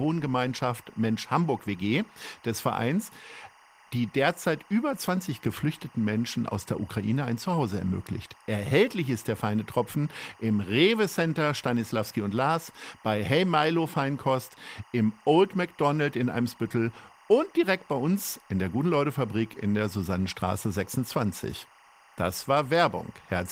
Wohngemeinschaft Mensch Hamburg WG des Vereins, die derzeit über 20 geflüchteten Menschen aus der Ukraine ein Zuhause ermöglicht. Erhältlich ist der feine Tropfen im Rewe Center Stanislavski und Lars, bei Hey Milo Feinkost, im Old McDonald in Eimsbüttel und direkt bei uns in der Guten-Leute-Fabrik in der Susannenstraße 26. Das war Werbung.